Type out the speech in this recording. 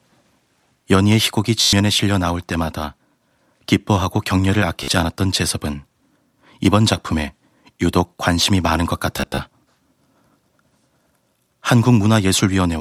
연희의 희곡이 지면에 실려 나올 때마다 기뻐하고 격려를 아끼지 않았던 제섭은 이번 작품에 유독 관심이 많은 것 같았다. 한국문화예술위원회와